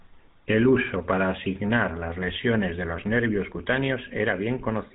El uso para asignar las lesiones de los nervios cutáneos era bien conocido.